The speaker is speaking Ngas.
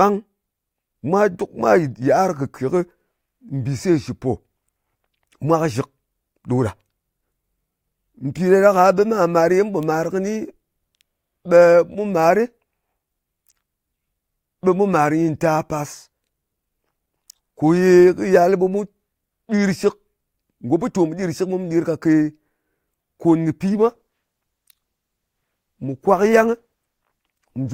Ɓang. Mwa duk mwa yɨt yɨar kɨ kè kɨ mbìse shɨ pò mwa kɨshɨk ɗo ɗa. Mpì ɗa ɗak-a ɓe mar-mar ye mu pò màr kɨni, ɓe mu mari, ɓe mu màr nyɨ tar pas. Kò yè kɨ yal ɓe mu ɗir shɨk. Ngò butòm kɨ ɗɨr kɨ shɨk, ɓe mu ɗom kake kòn kɨ pi mwa. Mù kwak yangɨ, mù jɨ